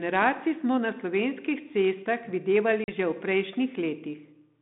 generacij smo na slovenskih cestah videvali že v prejšnjih letih.